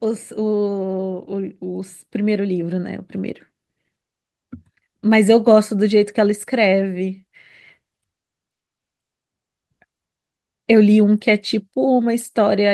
os, o, o, os primeiro livro, né? O primeiro. Mas eu gosto do jeito que ela escreve. Eu li um que é tipo uma história